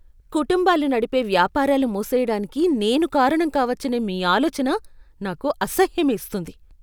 కుటుంబాలు నడిపే వ్యాపారాలు మూసెయ్యడానికి నేను కారణం కావచ్చనే మీ ఆలోచన నాకు అసహ్యమేస్తుంది.